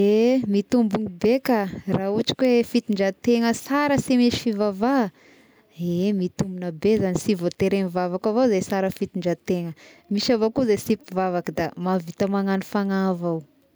Eeh mitombogna be ka raha ohatry hoe fitondran-tegna sara sy misy fivavahà, eeh mitombogna be zagny, sy voatery ia mivavaka avao ze sara fitondran-tegna, misy avao koa izay sy mpivavaka da mahavita magnano fagnahy avao.